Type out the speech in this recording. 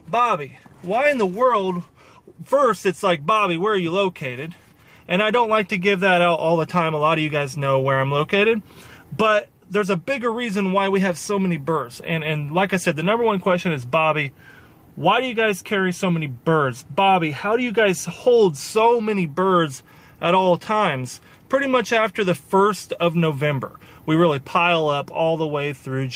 Bobby, why in the world, first it's like, Bobby, where are you located? And I don't like to give that out all the time. A lot of you guys know where I'm located. But there's a bigger reason why we have so many birds. And, and like I said, the number one question is, Bobby, why do you guys carry so many birds? Bobby, how do you guys hold so many birds at all times? Pretty much after the 1st of November. We really pile up all the way through